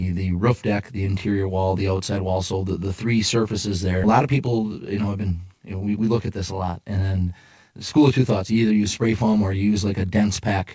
the roof deck, the interior wall, the outside wall, so the, the three surfaces there. lot of people, you know, have been, you know, we, we look at this a lot. And then, school of two thoughts either use spray foam or you use like a dense pack